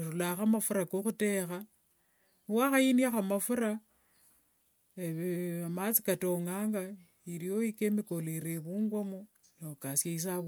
rilulangakho mafura kokhutesha, wakhayiniakho amafura mathi katonganga iriwo ichemical irevungwamo nikasia isabuni